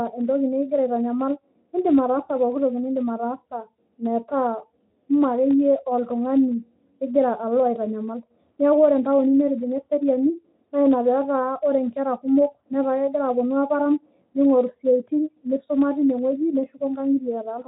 entoki nikigira aitanyamal indim ataasa pooki toki niindim ataasa metaa mee akeyie oltung'ani igira alo aitanyamal. Neeku ore ntaoni netijing'a eseriani, naa ina pee etaa ore nkera kumok netaa kegira aapuonu aaparan neing'oru siatin, neisuma teine wueji neshuko nkang'itie etaa iltung'anak.